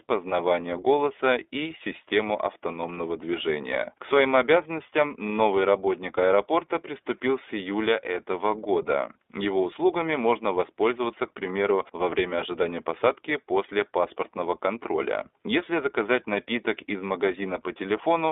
распознавания голоса и систему автономного движения. К своим обязанностям новый работник аэропорта приступил с июля этого года. Его услугами можно воспользоваться, к примеру, во время ожидания посадки после паспортного контроля. Если заказать напиток из магазина по телефону,